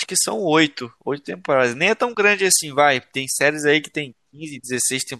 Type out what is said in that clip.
que são oito, oito temporadas. Nem é tão grande assim, vai. Tem séries aí que tem 15, 16